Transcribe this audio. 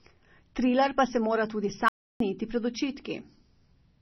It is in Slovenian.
Trilar pa se mora tudi sam braniti pred očitki.